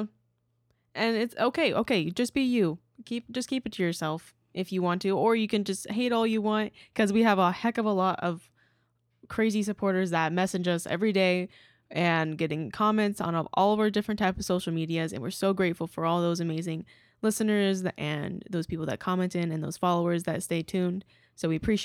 and it's okay, okay, just be you keep just keep it to yourself if you want to, or you can just hate all you want because we have a heck of a lot of crazy supporters that message us every day and getting comments on all of our different type of social medias and we're so grateful for all those amazing listeners and those people that comment in and those followers that stay tuned so we appreciate